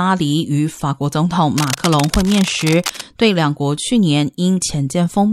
黎与法国总统马克龙会面时，对两国去年因潜见风